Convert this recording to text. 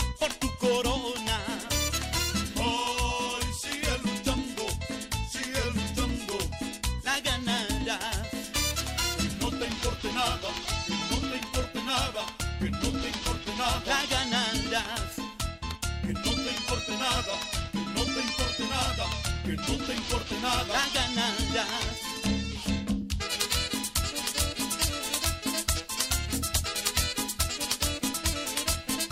por tu corona. Ay, sigue luchando, sigue luchando, la ganarás. Que no te importe nada, que no te importe nada, que no te importe nada, la ganarás. Que no te importe nada que no te importe nada. La